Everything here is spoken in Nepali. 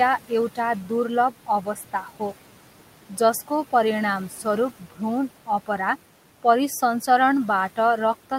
एउटा दुर्लभ अवस्था हो जसको परिणामस्वरूप भ्रूण अपरा परिसंचरणबाट